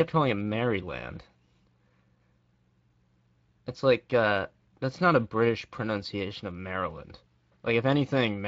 kept calling it Maryland. It's like uh, that's not a British pronunciation of Maryland. Like if anything,